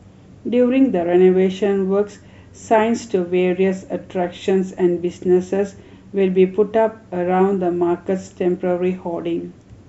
during the renovation works signs to various attractions and businesses will be put up around the market's temporary hoarding